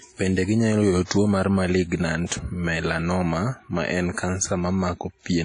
Bende ginyalo yudo tu mar malignant melanoma ma en cancer ma mamako pien